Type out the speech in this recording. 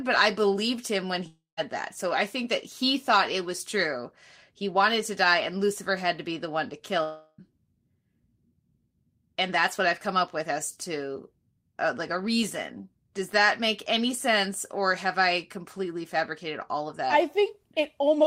but I believed him when said that. So I think that he thought it was true. He wanted to die and Lucifer had to be the one to kill And that's what I've come up with as to uh, like a reason does that make any sense, or have I completely fabricated all of that? I think it almost